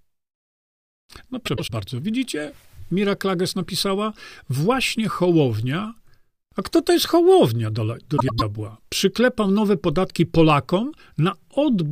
No proszę bardzo, widzicie? Mira Klages napisała, właśnie Hołownia, a kto to jest Hołownia do, do diabła? Przyklepał nowe podatki Polakom na